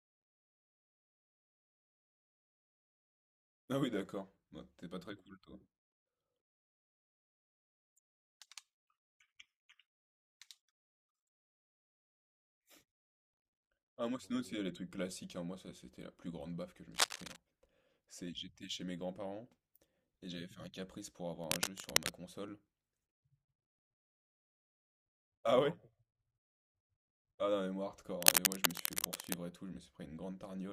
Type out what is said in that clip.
Ah oui, d'accord. Non, t'es pas très cool, toi. Ah, moi, sinon, tu les trucs classiques, hein, moi, ça, c'était la plus grande baffe que je me suis pris. hein. C'est, j'étais chez mes grands-parents et j'avais fait un caprice pour avoir un jeu sur ma console. Ah ouais? Ah non, mais moi hardcore. hein. Et moi, je me suis fait poursuivre et tout. Je me suis pris une grande tarniole.